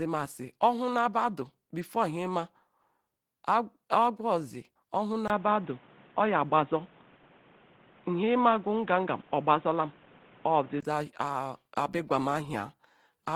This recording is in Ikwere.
zimasi oruna before ima Agwo zi ophuna baou oya gbazor nhegi mag. u nga ngam ogbasolam odide apigama ahiah